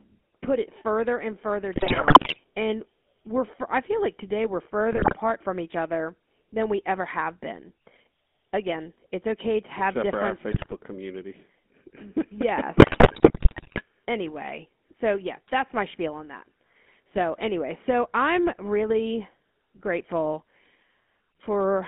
put it further and further down yep. and we're i feel like today we're further apart from each other than we ever have been again it's okay to have different facebook community yes anyway, so yeah, that's my spiel on that. So anyway, so I'm really grateful for